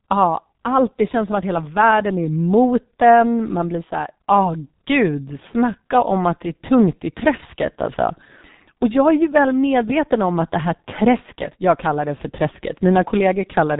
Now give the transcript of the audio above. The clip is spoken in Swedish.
ja, allt, det känns som att hela världen är emot en. Man blir så här, ja oh, gud, snacka om att det är tungt i träsket alltså. Och jag är ju väl medveten om att det här träsket, jag kallar det för träsket, mina kollegor kallar